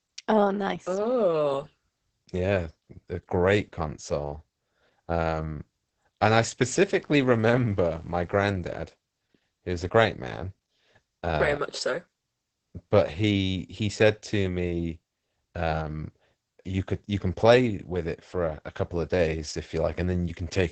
Oh, nice. Oh. Yeah, a great console. Um, and I specifically remember my granddad, who's a great man. Uh, Very much so but he he said to me, um, you could you can play with it for a, a, couple of days if you like, and then you can take